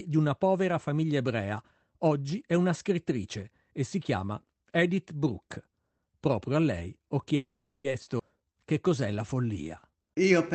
di una povera famiglia ebrea. Oggi è una scrittrice e si chiama Edith Brooke. Proprio a lei ho chiesto che cos'è la follia. Io